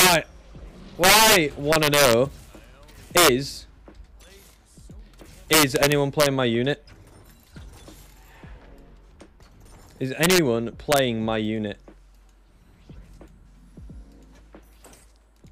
Alright. What I want to know is... Is anyone playing my unit? Is anyone playing my unit?